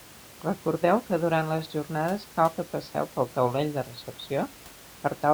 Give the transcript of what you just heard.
Recordeu que durant les Jornades cal que passeu pel taulell de recepció per